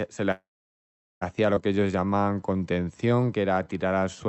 se le hacía lo que ellos llamaban contención, que era tirar al